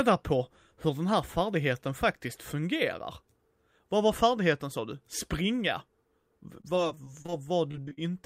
reda på hur den här färdigheten faktiskt fungerar. Vad var färdigheten sa du? Springa? Vad var, var det du inte